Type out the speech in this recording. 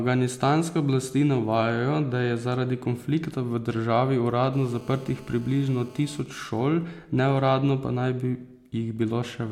Afganistanske oblasti navajajo, da je zaradi konflikta v državi uradno zaprtih približno tisoč šol, neuradno pa naj bi jih bilo še